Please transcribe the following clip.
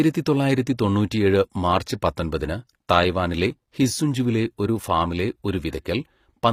ആയിരത്തി തൊള്ളായിരത്തി തൊണ്ണൂറ്റിയേഴ് മാർച്ച് പത്തൊമ്പതിന്, തായ്‌വാനിലെ ഹിസ്സുൻഞ്ചുവിലെ ഒരു ഫാമിലെ ഒരു വിതയ്ക്കൽ